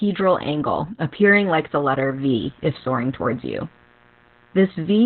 dihedral angle, appearing like the letter V if soaring towards you. This V